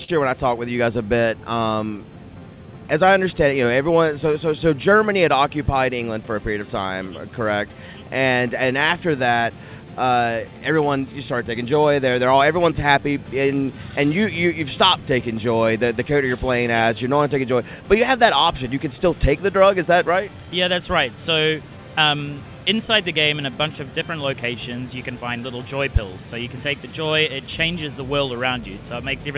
year when I talked with you guys a bit, um, as I understand it, you know, everyone. So, so, so Germany had occupied England for a period of time, correct? And and after that, uh, everyone you start taking joy there. They're all everyone's happy, and and you, you you've stopped taking joy. The the character you're playing as, you're not taking joy, but you have that option. You can still take the drug. Is that right? Yeah, that's right. So. Um, inside the game, in a bunch of different locations, you can find little joy pills. So you can take the joy; it changes the world around you. So it makes